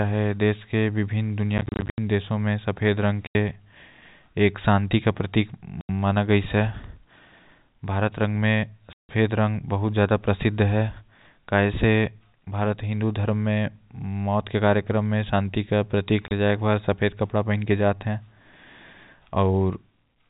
दुनिया भर म जो सफेद रंग होएल ओला शांति के प्रतीक माने गाइस है। आऊ साथ ही म भारत के जो झंडा हे यानि की तिरंगा उमा सफेद रंग शांति के ही